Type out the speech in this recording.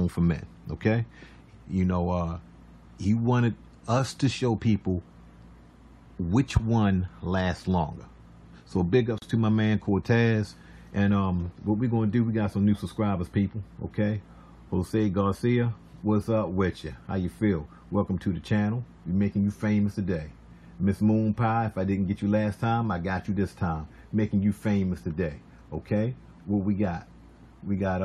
for Men, okay? You know, uh, he wanted us to show people which one lasts longer. So big ups to my man Cortez. And um, what we're going to do, we got some new subscribers, people, okay? Jose Garcia, what's up with you? How you feel? Welcome to the channel. We're making you famous today. Miss Moon Pie, if I didn't get you last time, I got you this time. Making you famous today, okay? What we got? We got